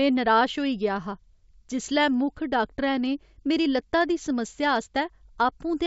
में निराश होई गेआ हा जिसलै मुक्ख डाक्टरै ने मेरी लत्ता दी समस्या आस्तै आपूं